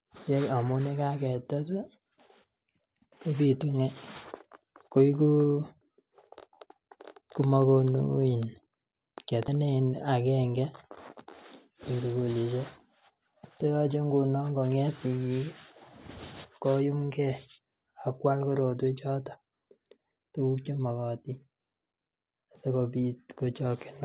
amun ye kagetes ii komogonu ketegemeanen agenge en sukulisiek so yoche ngunon konget sigik koyumge ak kwal korotwechoto tuguk Che makotin asikobit kochokyinok